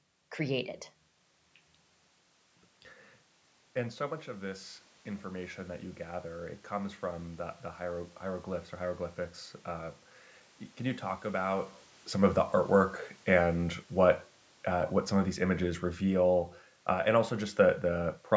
created. And so much of this information that you gather. It comes from the, the hieroglyphs or hieroglyphics. Uh, can you talk about some of the artwork and what uh, what some of these images reveal, uh, and also just the the